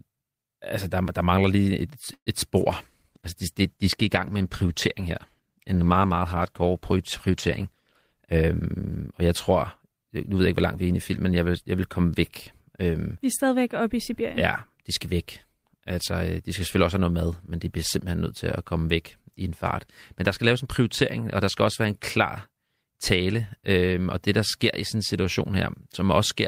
altså, der, der mangler lige et, et spor. Altså, de, de, de skal i gang med en prioritering her. En meget, meget hardcore prioritering. Øhm, og jeg tror, nu ved jeg ikke, hvor langt vi er inde i filmen, men jeg vil, jeg vil komme væk. Øhm, vi er stadigvæk oppe i Sibirien. Ja, de skal væk. Altså, øh, de skal selvfølgelig også have noget mad, men de bliver simpelthen nødt til at komme væk i en fart. Men der skal laves en prioritering, og der skal også være en klar tale. øh, og det, der sker i sådan en situation her, som også sker